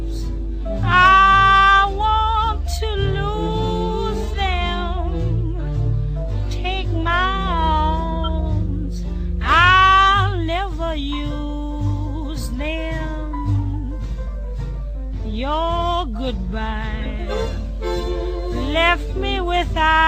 your goodbye left me with